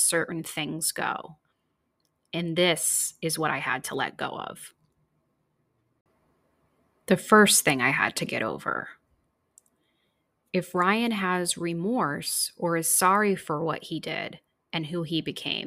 certain things go. And this is what I had to let go of. The first thing I had to get over if Ryan has remorse or is sorry for what he did and who he became,